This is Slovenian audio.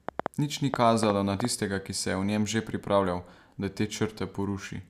Nič ni kazalo na tistega, ki se je v njem že pripravljal, da te črte poruši.